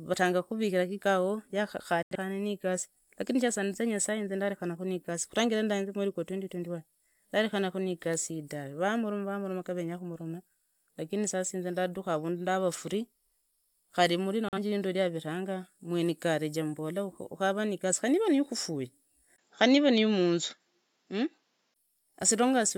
nunuikharira kikao, lakini inzi sadiza nyasaye khurangira ndarize mweri gwa zozi ndarekhara niigasi ryi tawe varekhana, vamoloma ga vinya khamoloma, lakini inze ndadutsa avundu ndava fret, khari mnna nindali aviranga mueneoraju mbolaa akarie igasi kari niva nigakufuya, khari niva niyamunzu lona as